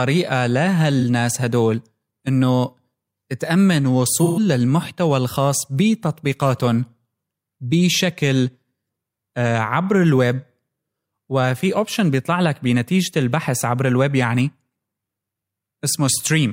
طريقة لهالناس هدول إنه تأمن وصول للمحتوى الخاص بتطبيقاتهم بشكل آه، عبر الويب وفي اوبشن بيطلع لك بنتيجة البحث عبر الويب يعني اسمه ستريم